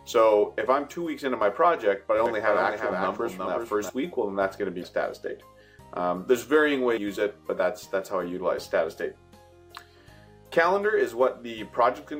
So if I'm two weeks into my project, but I only have actual numbers from that first week, well then that's gonna be status date. Um, there's varying ways use it, but that's, that's how I utilize status date. Calendar is what the project's gonna